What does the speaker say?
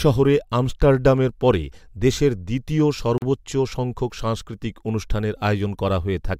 শহরে আমস্টার্ডামের পরে দেশের দ্বিতীয় সর্বোচ্চ সংখ্যক সাংস্কৃতিক অনুষ্ঠানের আয়োজন করা হয়ে থাকে